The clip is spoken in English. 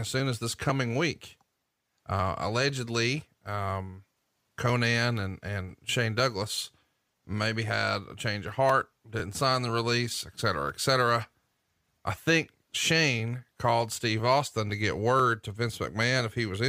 as soon as this coming week. Uh, allegedly, um, Konnan and, and Shane Douglas maybe had a change of heart, didn't sign the release, et cetera, et cetera. I think Shane called Steve Austin to get word to Vince McMahon if he was